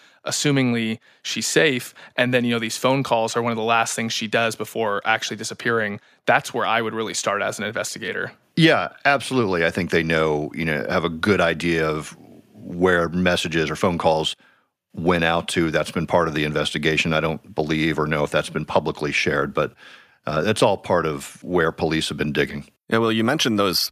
assumingly she's safe, and then you know these phone calls are one of the last things she does before actually disappearing, that's where I would really start as an investigator. Yeah, absolutely. I think they know, you know, have a good idea of where messages or phone calls went out to. That's been part of the investigation. I don't believe or know if that's been publicly shared, but uh, that's all part of where police have been digging. Yeah, well, you mentioned those